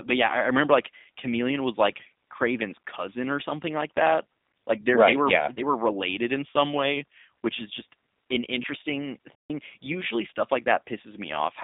but yeah, I remember like Chameleon was like Kraven's cousin or something like that. Like they right, they were yeah. they were related in some way, which is just an interesting thing. Usually stuff like that pisses me off